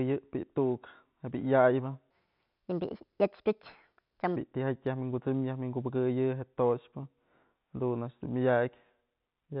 jeyëyëp bi'i tu'uk je'e bi'i yaypë, jimbi'i yëch pyutë, tyam bi'i tijatyë yaj winkusëm yaj winkubëyi je'e toxpë jadun a'ax dun myëdyak,